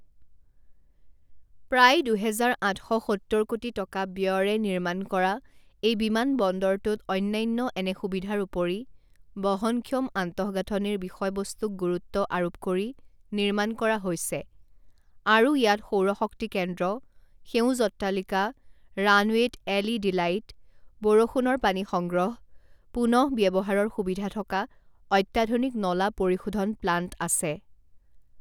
প্ৰায় দুহেজাৰ আঠ শ সত্তৰ কোটি টকা ব্যয়ৰে নিৰ্মাণ কৰা এই বিমানবন্দৰটোত অন্যান্য এনে সুবিধাৰ উপৰি বহনক্ষম আন্তঃগাঁথনিৰ বিষয়বস্তুক গুৰু্ত্ব আৰোপ কৰি নিৰ্মাণ কৰা হৈছে আৰু ইয়াত সৌৰ শক্তি কেন্দ্ৰ, সেউজ অট্টালিকা, ৰাণৱেত এলইডিলাইট, বৰষুণৰ পানী সংগ্ৰহ, পুনঃব্যৱহাৰৰ সুবিধা থকা অত্যাধুনিক নলা পৰিশোধন প্লাণ্ট আছে।